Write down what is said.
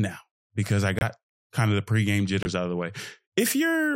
now because I got kind of the pregame jitters out of the way. If you're